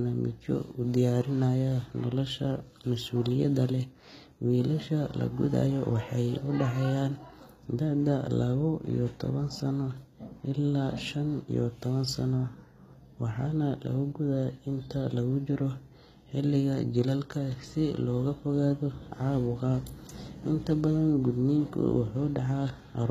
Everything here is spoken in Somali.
barnaamijyo u diyaarinaya nolosha mas’uuliyadda leh. Wiilasha la gudayo waxay u dhexeeyaan da’da laba iyo toban sano ilaa shan iyo toban sano waxaana la gudaa inta lagu jiro xilliga jiilaalka si looga fogaado caabuq. Inta badan gudniinku wuxuu dhacaa